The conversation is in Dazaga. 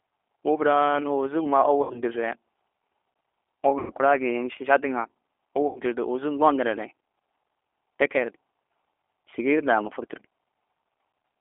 Ŋûfur ôzum ŋa ôwel diru re ŋûfura kura gii ini šiša dîiŋa ôwel dire ôzum gondire re te ke ru šigir ŋûfurtirgi.